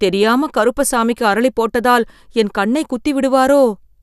தெரியாம கருப்பசாமிக்கு அரளி போட்டதால், என் கண்ணைக் குத்திவிடுவாரோ..